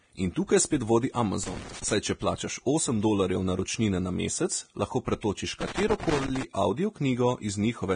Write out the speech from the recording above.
In tukaj spet vodi Amazon, saj če plačaš osem dolarjev naročnine na mesec, lahko pretočiš katero koli avdioknjigo iz njihove